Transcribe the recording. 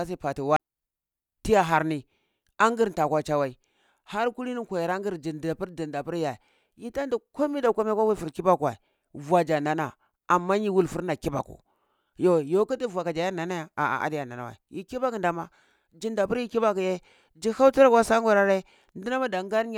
patu wan, hya harni angir tha kwa chawai har kulini kwayar angir jinde pur ya, yitan di komai da komai kwa wulfur kibaku wei va ja nana, amma yi wulfurna kibaku yo yokiti vua kaje iya nanaya adiya iya nanawei yi kibaku ndama jindi yapur kibakuye ji hautira kwa sa murare ndinama dan ga yar